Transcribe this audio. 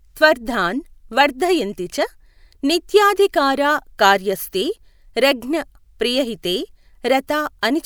త్వర్థాన్ వర్ధయంతి చ, నిత్యాధికారా కార్యాస్తే రజ్ఞ్ ప్రియహితే రతా అని